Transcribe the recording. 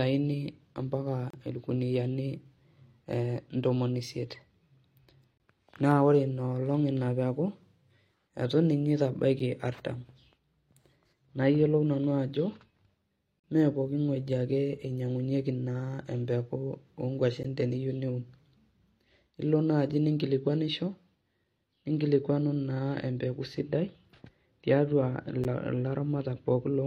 kitaini ampaka irkuniani ee ntomoni isiet , naa ore inaolong ina peku , eitu ninye itabaiki aratam , nayiolou nanu ajo , mmee poki wueji naa inyangunyieki empeku onkwashen teniyieu niun , ilo naji nikilikwanisho, ninkilikwano naa empeku sidai tiatua ilaramatak pookin